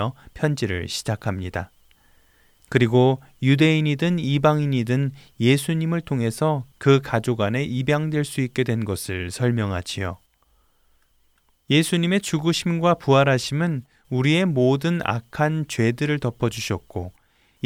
편지를 시작합니다. 그리고 유대인이든 이방인이든 예수님을 통해서 그 가족 안에 입양될 수 있게 된 것을 설명하지요. 예수님의 죽으심과 부활하심은 우리의 모든 악한 죄들을 덮어주셨고